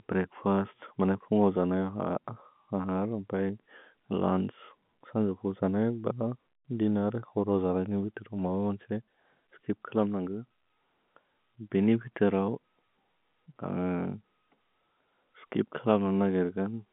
Breakfast मने पुन्गु जनयु, अहर्, अपै, लन्स् सन्जुकु जनयु, बल दिनरे खोरो जनयु वितिरु मवे वोन्से स्किप् खलम् नन्गु। भेने वितिरौ स्किप् खलम् नन्गु हेर्गन्